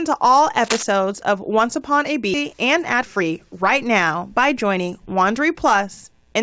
to all episodes of Once Upon a Beat early and ad free right now by joining Wondery Plus in